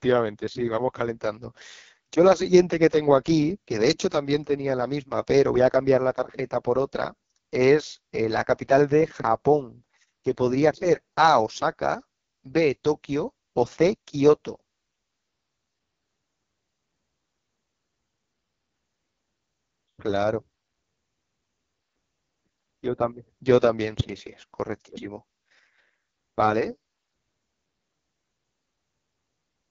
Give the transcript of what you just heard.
efectivamente. Sí, vamos calentando. Yo la siguiente que tengo aquí, que de hecho también tenía la misma, pero voy a cambiar la tarjeta por otra, es eh, la capital de Japón, que podría ser A, Osaka, B, Tokio o C, Kioto. Claro, yo también. Yo también, sí, sí, es correctísimo. Vale,